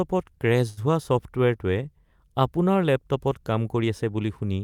লেপটপত ক্ৰেশ্ব হোৱা ছফ্টৱেৰটোৱে আপোনাৰ লেপটপত কাম কৰি আছে বুলি শুনি